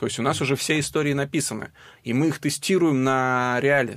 То есть у нас уже все истории написаны, и мы их тестируем на реальность.